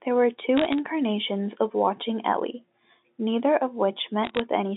There were two incarnations of "Watching Ellie", neither of which met with any